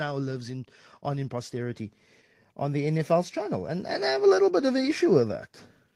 now lives in, on in posterity on the NFL's channel. And, and I have a little bit of an issue with that.